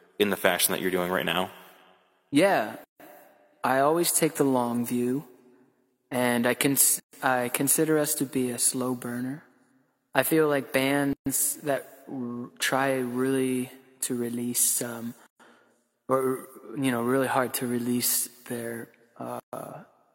in the fashion that you're doing right now? Yeah, I always take the long view, and I can I consider us to be a slow burner. I feel like bands that r- try really to release um, or you know, really hard to release their uh,